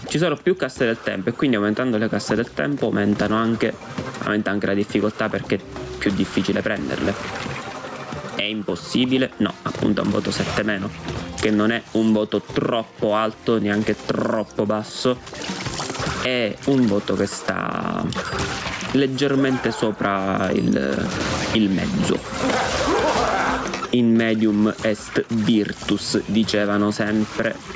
Ci sono più casse del tempo e quindi aumentando le casse del tempo aumentano anche, aumenta anche la difficoltà perché è più difficile prenderle. È impossibile? No, appunto è un voto 7 meno, che non è un voto troppo alto neanche troppo basso, è un voto che sta leggermente sopra il, il mezzo. In medium est virtus, dicevano sempre